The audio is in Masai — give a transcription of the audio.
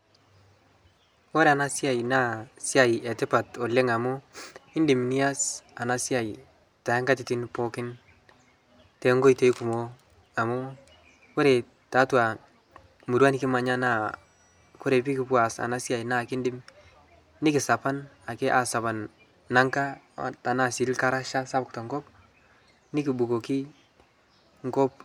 Kore ena siaai naa esiai etipat oleng amu iindim nias ana siaai te inkatitin pookin te nkoitoi kumok amuu oree tiatua murrua nikimanya naa kore piikipuo aas ena siaai naa kindimi nikisapan ake aasapan nanka anaa sii ilkarasha sapuk te nkop, nikibukoki inkop